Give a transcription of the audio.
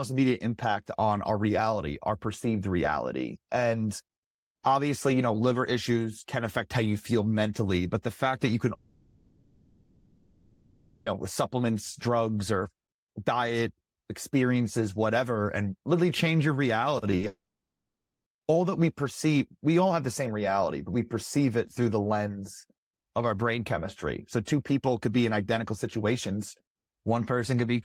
most immediate impact on our reality, our perceived reality. And obviously, you know, liver issues can affect how you feel mentally, but the fact that you can know, with supplements, drugs, or diet, experiences, whatever, and literally change your reality. all that we perceive, we all have the same reality, but we perceive it through the lens of our brain chemistry. So two people could be in identical situations. One person could be